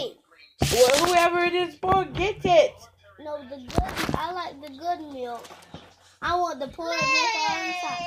Well, whoever it is for gets it. No, the good. I like the good milk. I want the poor milk on